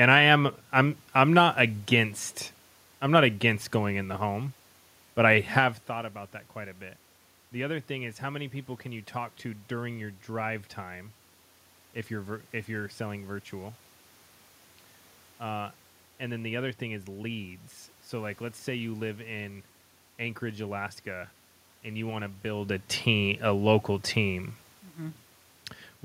And I am I'm I'm not against I'm not against going in the home, but I have thought about that quite a bit the other thing is how many people can you talk to during your drive time if you're if you're selling virtual. Uh, and then the other thing is leads. So like let's say you live in Anchorage, Alaska and you want to build a team, a local team. Mm-hmm.